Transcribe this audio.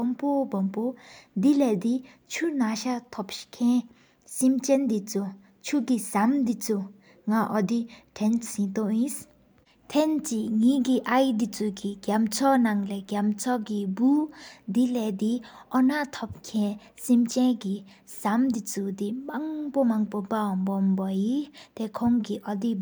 དེ་ལེ་དེ་ཆུ་ནང་ས་ཐོབ་ཀེན། སམ་ཆན་དི་ཆུ་ཆུ་གི་སམ་དི་ཆུ། ནག་ཨོ་དེ་ཐན་སིན་ཏོ་ཨིན། ཐེན་ཆི་ནགི་ཨ་ཡི་དི་ཆུ་གི་གམཆོ། ནགྔ་ལེ་པུ་དེ་ལེ་དེ་ཨོ་ན་ཐོབ་ཀེན། སེམ་ཆན་གི་སམ་དི་ཆུ་དེ་མང་པོ་མང་པོ། བཀ་ཧོན་ཧོན་བོ་ཧེ་ཏེ་ཀོང་གི་ཨོ་དེ་བཀ་ཧོན།